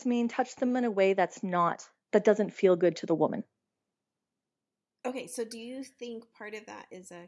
mean touch them in a way that's not, that doesn't feel good to the woman. Okay, so do you think part of that is a